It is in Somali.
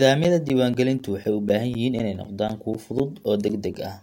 Nidaamyada diiwaangelintu waxay u baahan yihiin inay noqdaan kuwo fudud oo degdeg ah.